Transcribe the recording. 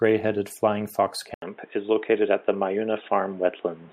Grey-headed flying fox camp is located at the Myuna Farm wetlands.